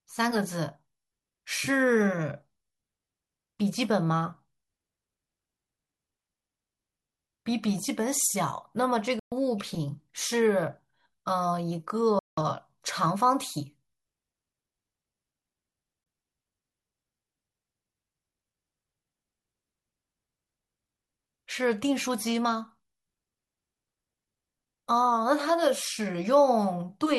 三个字，是笔记本吗？比笔记本小，那么这个物品是，呃，一个长方体，是订书机吗？哦，那它的使用对